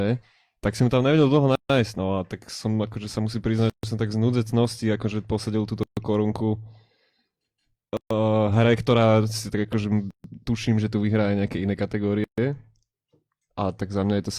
tak som tam nevedel dlho nájsť, no a tak som akože sa musí priznať, že som tak z núdzecnosti akože posadil túto korunku uh, hre, ktorá si tak akože tuším, že tu vyhrá aj nejaké iné kategórie. A tak za mňa je to